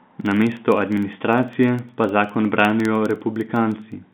Namesto administracije pa zakon branijo republikanci.